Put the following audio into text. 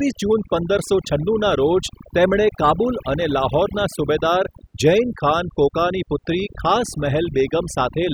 જૂન પંદરસો છન્નુના રોજ, તેમણે કાબુલ અને લાહોરના સુબેદાર ઝૈન ખાન કોકાની પુત્રી ખાસ મહેલ બેગમ સાથે